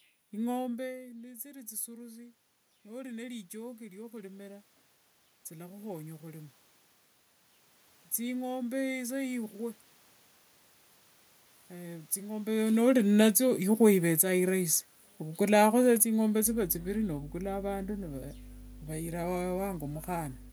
ingombe nithiri thisurusi nori nende rijoki ryokhurima thilakhukhonya khurimira, thingombe isa ye ikhwe, thingombe nori nathio ikhwe ivethanga raisi, ovukulakho saa thingombe thiva thiviri novukula avandu vava vaviri noyira wavumukhana,